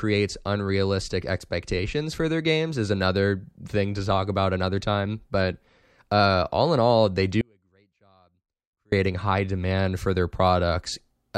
creates unrealistic expectations for their games is another thing to talk about another time. But uh, all in all, they do creating high demand for their products,